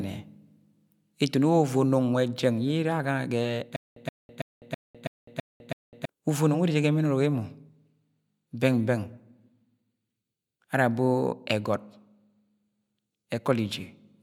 etoni wu uvono nwẹ jẹng ye era ga uvono nwẹ yẹ ere jẹ ga emen ọrọk emo bẹng–beng ara ẹggọt ẹkọl–ije.